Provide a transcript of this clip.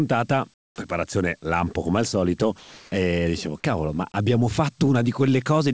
puntata, preparazione lampo come al solito, e dicevo, cavolo, ma abbiamo fatto una di quelle cose di